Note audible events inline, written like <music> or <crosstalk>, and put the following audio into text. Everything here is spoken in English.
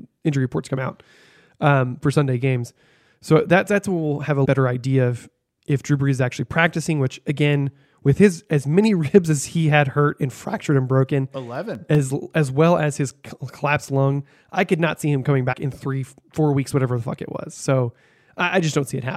injury reports come out um, for Sunday games. So that's that's when we'll have a better idea of if Drew Brees is actually practicing, which again, with his as many <laughs> ribs as he had hurt and fractured and broken, eleven, as as well as his collapsed lung, I could not see him coming back in three, four weeks, whatever the fuck it was. So I, I just don't see it